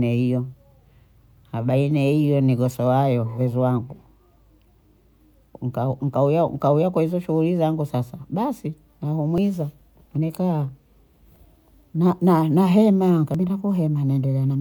ne hiyo, haba ine hiyo nigosoayo uwezo wangu nkaa nkau nkauya kwenye hizo shughuli zangu sasa basi nahomwiza nekaa, na- na- nahema nikabinda kuhema naendelea na